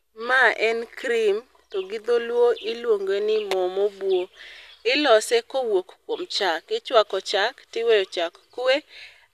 Ma en cream to gi dho luo iluonge ni mo ma obwo ilose ka owuok kuom chak. Ichwako chak to weyo chak kwe